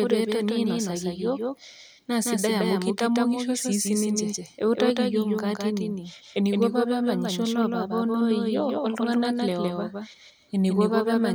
ore pee etoni ainosaki iyiok, naa sidai amu keitamokisho naa siininche . Eutaki yiok inkaatini eneiko opa pee pemanyisho loo papa o yieyio, o iltung'ana le opa. Eneiko opa pee